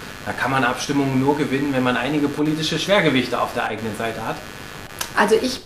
da kann man Abstimmungen nur gewinnen, wenn man einige politische Schwergewichte auf der eigenen Seite hat. Also ich